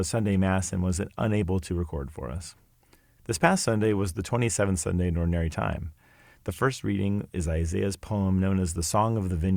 a Sunday Mass and was unable to record for us. This past Sunday was the 27th Sunday in Ordinary Time. The first reading is Isaiah's poem known as the Song of the